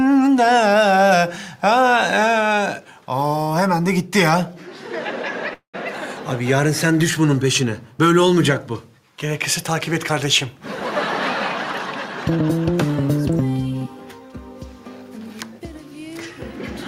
Ha, ha. Aa, hemen de gitti ya. Abi yarın sen düş bunun peşine. Böyle olmayacak bu. Gerekirse takip et kardeşim. Música